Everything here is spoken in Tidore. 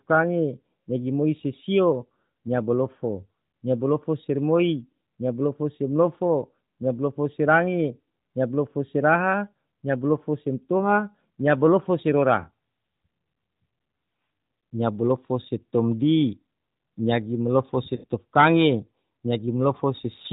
tufkange, nyagi moi se sio, nyabalofo, nyagi malofo se moi, nyagi malofo se malofo, nyagi malofo se range, nyagi malofo se raha, nyagi malofo se matoha, nyagi malofo se rora, nyagi malofo se tomdi, nyagi malofo se tufkange, nyagi malofo se